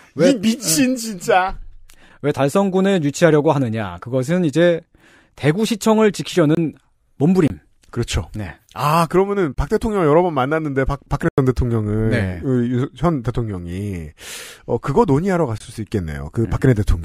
왜 미친 진짜. 왜 달성군을 유치하려고 하느냐? 그것은 이제 대구시청을 지키려는 몸부림. 그렇죠. 네. 아 그러면은 박 대통령 여러 번 만났는데 박 박근혜 전 대통령을 네. 그, 현 대통령이 어 그거 논의하러 갔을 수 있겠네요. 그 음. 박근혜